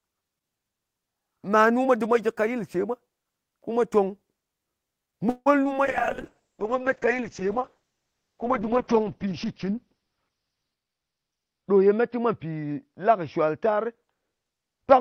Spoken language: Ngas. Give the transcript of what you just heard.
manu mwa dɨm mwa gyɨk ka yɨl ce mwa, ko mwa tòng. Molnu mwa yal ɓe mwa met ka yɨl ce mwa, ko mwa dɨm mwa tong. Mpì shitcɨn ɗo ye met kɨ mwa mpì la kɨ shal tarɨ. Pak